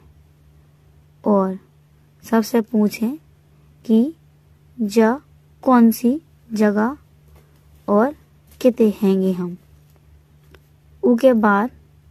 और सबसे पूछे की जा कौन सी जगह और किते हइंगे हम। ऊके बाद